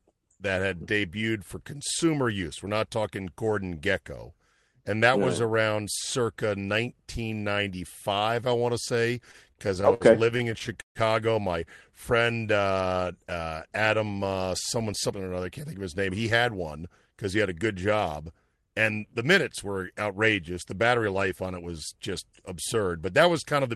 that had debuted for consumer use. We're not talking Gordon Gekko. And that was around circa 1995, I want to say, because I okay. was living in Chicago. My friend uh, uh, Adam, uh, someone, something or another, can't think of his name, he had one because he had a good job and the minutes were outrageous. The battery life on it was just absurd. But that was kind of the